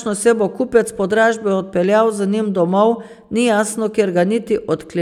se bo kupec po dražbi odpeljal z njim domov, ni jasno, ker ga niti